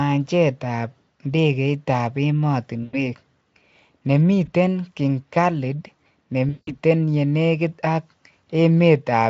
uwanjet ap ndegeitap emotinwek nemiten King khalid Nemiten yenekit ag emet ap